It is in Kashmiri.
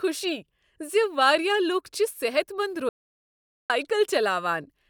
خوشی ز واریاہ لکھ چھ صحت مند سایکل چلاوان۔